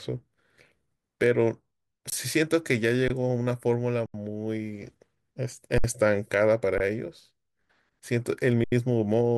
eso. Pero sí siento que ya llegó una fórmula muy est- estancada para ellos. Siento el mismo humor,